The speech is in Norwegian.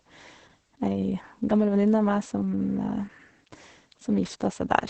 Ei gammel venninne av meg som som gifta seg der.